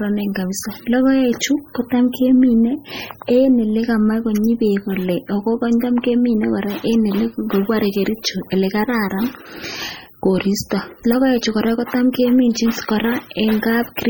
koraranen kapsa, logoek chu kotam keminei eng ole mae konyi beek kole, ako tam kemine kora eng kopare Kericho ole kararan koristo. Logoechu kora kotam keminchis kora eng kap